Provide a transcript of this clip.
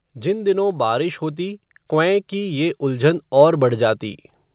जिन दिनों बारिश होती, क्वैं की ये उलझन, और बढ़ जाती